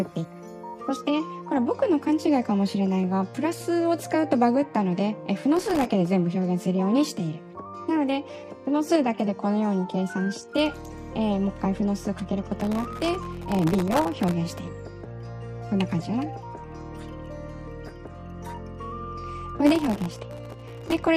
っていく。そして、これ僕の勘違いかもしれないが、プラスを使うとバグったので、負の数だけで全部表現するようにしている。なので、負の数だけでこのように計算して、えー、もう一回負の数かけることによって、えー、B を表現している。こんな感じかな。これで表現してで、これ